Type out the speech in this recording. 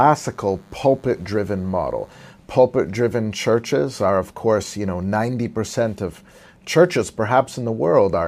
classical pulpit driven model. Pulpit driven churches are, of course, you know, 90% of churches, perhaps in the world, are